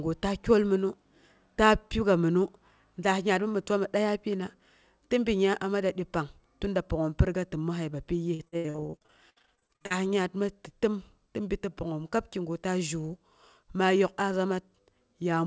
ta kyolminu ta piga minu, daas yaat mi mɨ tua mi daiya pyina ti bi nyingnya a madadi pang tunda pangngoom pi riga ti məssəi, ti yistaye wu daas yaat miti təm, tibi ti pangngoom kab kigu ta zhewu maa yok azamat ya